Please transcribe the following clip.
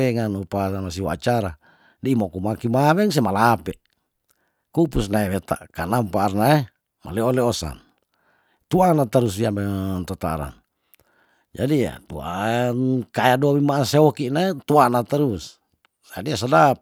opal masiiwa acara dei moku makimaweng semalape kupusnae weta karna mpaarne maleoleosan tuana taru siame tetara jadi yah tuan kaedowi maaseokine tuana terus jadi yah sedap